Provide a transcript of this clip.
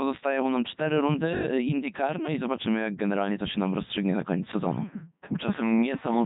pozostają nam cztery rundy y, IndyCar, no i zobaczymy, jak generalnie to się nam rozstrzygnie na koniec sezonu. Tymczasem niesamowicie